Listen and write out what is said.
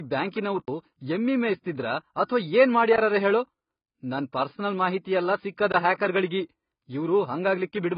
ಬ್ಯಾಂಕಿನವ್ರು ಎಮ್ಮಿ ಮೇಯ್ಸ್ತಿದ್ರ ಅಥ್ವಾ ಏನ್ ಮಾಡ್ಯಾರರೇ ಹೇಳು, ನನ್ ಪರ್ಸನಲ್ ಮಾಹಿತಿ ಯಲ್ಲಾ ಸಿಕ್ಕದ ಹ್ಯಾಕರ್ಗಳಿಗಿ, ಇವ್ರು ಹಂಗಾಗ್ಲಿಕ್ಕಿ